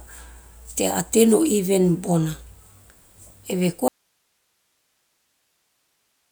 tea attend o event bona. Eva koai